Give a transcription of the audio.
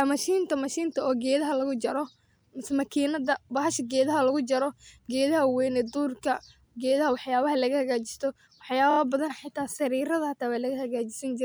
mashinta mise makinada gedaha lugujaro gedaha wax yabaha lagaladagajisto oo ssarirta